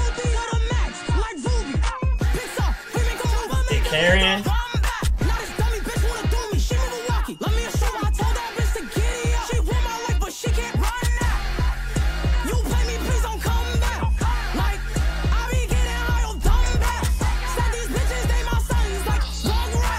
nigga. Carrying.